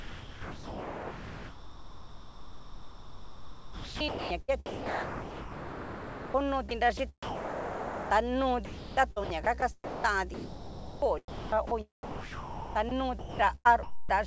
Ñajan xanra pues hu u un. ña yinini ña ke ti'la jan ña konoti nra xhitónga ta noti, taton ña xaston tanti kó chi ka ho ña kuchio ta noti nra ar nra